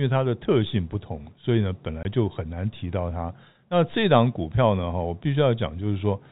为它的特性不同，所以呢，本来就很难提到它。那这档股票呢，哈，我必须要讲，就是说，